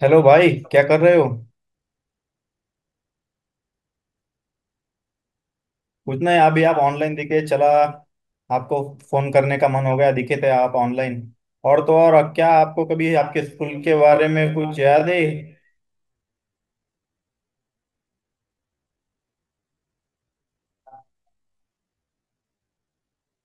hello भाई क्या कर रहे हो कुछ नहीं अभी आप ऑनलाइन दिखे चला आपको फोन करने का मन हो गया दिखे थे आप ऑनलाइन और तो और अब क्या आपको कभी आपके स्कूल के बारे में कुछ याद है